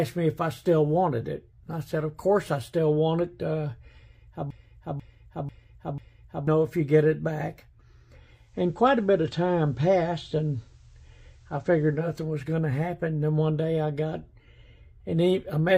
asked me if I still wanted it. I said, Of course, I still want it. Uh, I bought know if you get it back. And quite a bit of time passed, and I figured nothing was going to happen. Then one day I got an e a